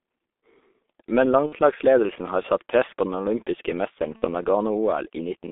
Men landslagsledelsen har satt press på den olympiske mesteren Nagano-OL i